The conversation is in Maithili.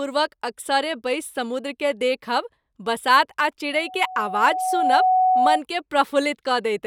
एकसरे बैसि समुद्रकेँ देखब, बसात आ चिड़ै के आवाज सुनब मनकेँ प्रफुल्लित कऽ दैत